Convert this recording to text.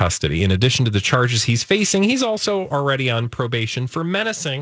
custody. In addition to the charges he's facing, he's also already on probation for menacing,